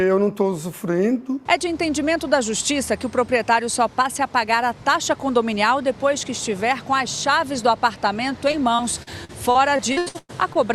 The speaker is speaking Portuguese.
eu não estou usufruindo. É de entendimento da justiça que o proprietário só passe a pagar a taxa condominial depois que estiver com as chaves do apartamento em mãos. Fora disso, a